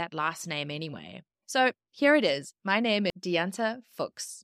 that last name anyway? So here it is. My name Diante Fuchs.